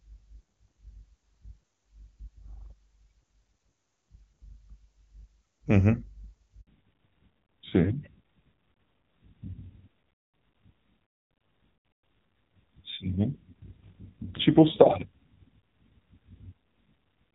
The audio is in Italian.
eh. Mhm, Sì, sì, ci può stare.